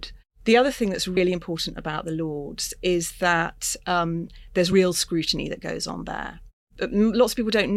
The other thing that's really important about the Lords is that um, there's real scrutiny that goes on there. But lots of people don't